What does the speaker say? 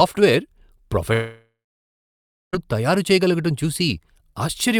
software ప్రొఫెషనల్గా తయారు చేయగలగటం చూసి